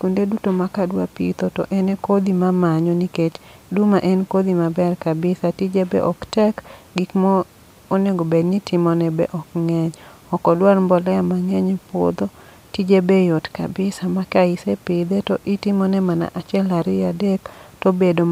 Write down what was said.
kuonde duto ma kadwa pitho to en e kodhi mamanyo, nikech duma en kodhi maber kabisa. Tije be ok tek, gik mo onego bedni itimone be ok ng'eny. Okodwar mbolea mang'eny e puodho, tije be yot kabisa ma ka ise pidhe to itimone mana achiel ariya dek, tobedo